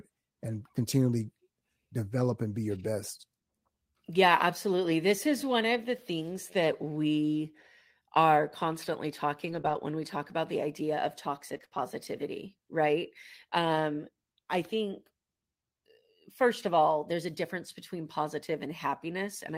and continually develop and be your best. Yeah, absolutely. This is one of the things that we are constantly talking about when we talk about the idea of toxic positivity, right? Um, I think, first of all, there's a difference between positive and happiness. And